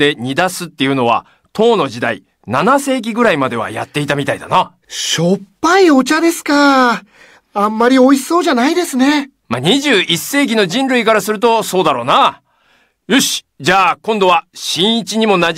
で煮出すっていうのは唐の時代7世紀ぐらいまではやっていたみたいだなしょっぱいお茶ですかあんまり美味しそうじゃないですねまあ、21世紀の人類からするとそうだろうなよしじゃあ今度は新一にも馴